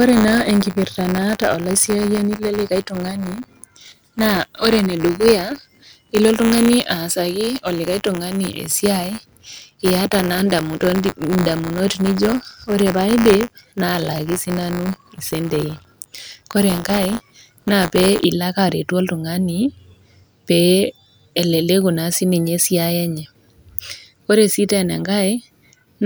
Ore naa enkipirrta naata olaisiyiani lelikae tung'ani naa ore enedukuya ilo oltung'ani aasaki olikae tung'ani esiai iata naa indamunot nijio ore paidip nalaki sinanu isentei kore enkae naa pee ilo ake aretu oltung'ani pee eleleku naa sininye esiai enye ore sii tenenkae